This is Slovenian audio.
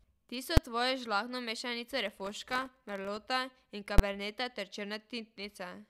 Tisto tvojo žlahtno mešanico refoška, merlota in kaberneta ter črne tintnice.